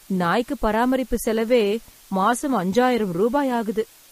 நாய்க்கு பராமரிப்பு செலவே, மாசம் அஞ்சாயிரம் ரூபாய் ஆகுது.